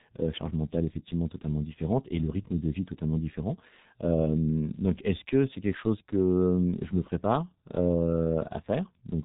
charge mentale effectivement totalement différente et le rythme de vie totalement différent. donc, est-ce que c'est quelque chose que je me prépare à faire Donc,